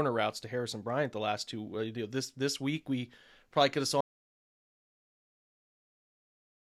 routes to Harrison Bryant the last two. Uh, this this week we probably could have saw